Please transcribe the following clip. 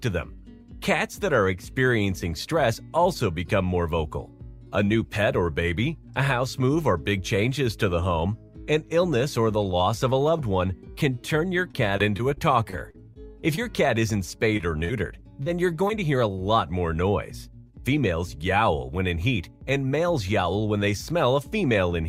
to them. Cats that are experiencing stress also become more vocal. A new pet or baby, a house move or big changes to the home, an illness or the loss of a loved one can turn your cat into a talker. If your cat isn't spayed or neutered, then you're going to hear a lot more noise. Females yowl when in heat, and males yowl when they smell a female in